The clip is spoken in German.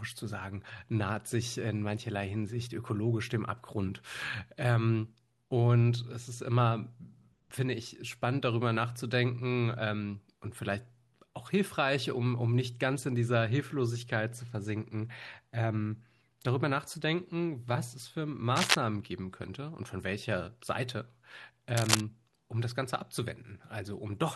zu sagen, naht sich in mancherlei Hinsicht ökologisch dem Abgrund. Ähm, und es ist immer, finde ich, spannend darüber nachzudenken ähm, und vielleicht auch hilfreich, um, um nicht ganz in dieser Hilflosigkeit zu versinken. Ähm, darüber nachzudenken, was es für Maßnahmen geben könnte und von welcher Seite, ähm, um das Ganze abzuwenden. Also um doch